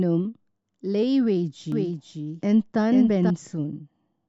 Hanum Lai Weijie and Tan Ban Soon